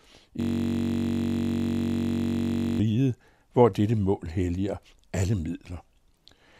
i riget, hvor dette mål helliger alle midler.